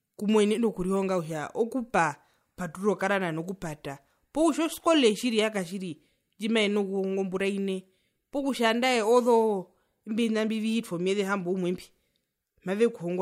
Kumwenene okurihonga kutja okupaturura okarana nokupata poo kutja oskole tjiri yakatjiri ndjimaiyenene okukuhonga ozombura ine poo kutja nandae ozo ozo imbi ovina mbi hitwa omyeze hamboumwe mbi mavekuhongo